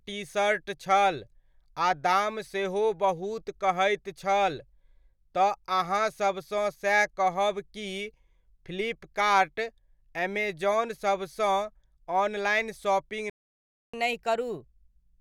T shirt छल आ दाम सेहो बहुत कहैत छल, तऽ अहाँसभसँ सएह कहब की फ्लिपकार्ट अमेज़ॉनसभसँ ऑनलाइन शॉपिंग नहि करू।